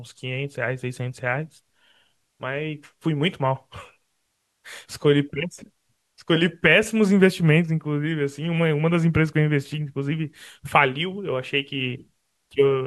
uns 500 reais, 600 reais. Mas fui muito mal. Escolhi péss- Escolhi péssimos investimentos, inclusive, assim, uma, uma das empresas que eu investi, inclusive, faliu. Eu achei que, que eu